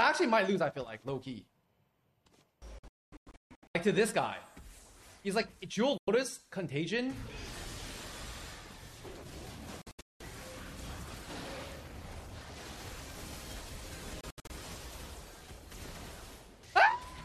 I actually might lose, I feel like, low-key. Like, to this guy. He's like, Jewel Lotus, Contagion,